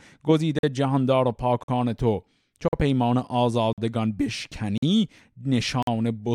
گزیده جهاندار و پاکان تو چو پیمان آزادگان بشکنی نشان